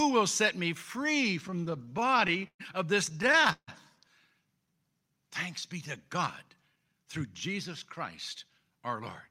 will set me free from the body of this death? Thanks be to God through Jesus Christ our Lord.